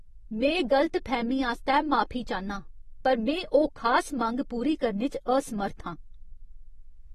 में गलतफैह्मी आस्तै माफी चाह्न्नां, पर में ओह् खास मंग पूरी करने च असमर्थ आं।